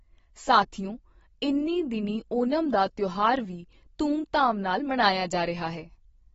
ਸਾਥੀਓ, ਇਨ੍ਹੀਂ ਦਿਨੀਂ ਓਣਮ ਦਾ ਤਿਓਹਾਰ ਵੀ ਧੂਮਧਾਮ ਨਾਲ ਮਨਾਇਆ ਜਾ ਰਿਹਾ ਹੈ।